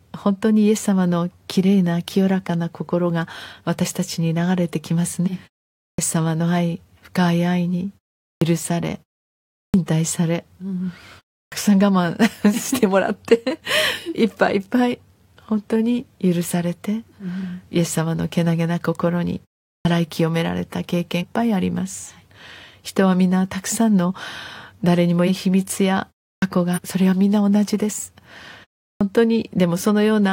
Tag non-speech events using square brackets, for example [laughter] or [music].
本当にイエス様の綺麗な清らかな心が私たちに流れてきますエス様の愛深い愛に許され忍耐され、うん、くさん我慢してもらって [laughs] いっぱいいっぱい本当に許されて、うん、イエス様のけなげな心に洗い清められた経験ぱいあります。はい人は皆たくさんの誰にもい秘密や過去がそれはみんな同じです本当にでもそのような